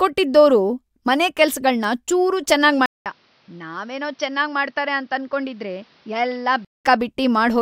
ಕಳಿಸ್ಕೊಟ್ಟಿದೋರು ಮನೆ ಕೆಲ್ಸಗಳ್ನ ಚೂರೂ ಚೆನ್ನಾಗ್‌ ಮಾಡಿಲ್ಲ. ನಾವೇನೋ ಚೆನ್ನಾಗ್‌ ಮಾಡ್ತಾರೆ ಅಂತನ್ಕೊಂಡಿದ್ರೆ ಎಲ್ಲ ಬೇಕಾಬಿಟ್ಟಿ